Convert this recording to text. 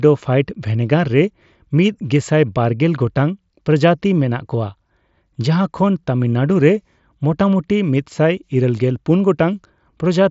pteridophyte ᱵᱷᱮᱱᱮᱜᱟᱨ ᱨᱮ ᱢᱤᱫ ᱜᱮᱥᱟᱭ ᱵᱟᱨᱜᱮᱞ ᱵᱟᱨ ᱜᱚᱴᱟᱝ ᱯᱨᱚᱡᱟᱛᱤ ᱢᱮᱱᱟᱜ ᱠᱚᱣᱟ, ᱡᱟᱦᱟᱸ ᱠᱷᱚᱱ ᱛᱟᱢᱤᱞᱱᱟᱲᱩ ᱨᱮ ᱢᱚᱴᱟᱢᱚᱴᱤ ᱢᱤᱫ ᱥᱟᱭ ᱤᱨᱟᱹᱞᱜᱮᱞ ᱯᱩᱱ ᱜᱚᱴᱟᱝ ᱯᱨᱚᱡᱟᱛᱤ